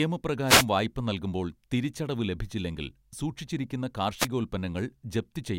നിയമം പ്രകാരം വായ്പ നൽകുമ്പോൾ തിരിച്ചടവ് ലഭിച്ചില്ലെങ്കിൽ സൂക്ഷിച്ചിരിക്കുന്ന കാർഷികോൽപ്പന്നങ്ങൾ ജപ്തി